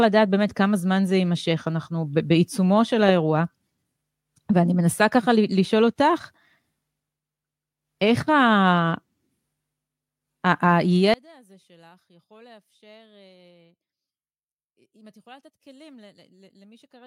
לדעת באמת כמה זמן זה יימשך, אנחנו בעיצומו של האירוע, ואני מנסה ככה לשאול אותך, איך ה... ה... הידע הזה שלך יכול לאפשר, אה, אם את יכולה לתת כלים למי שכרגע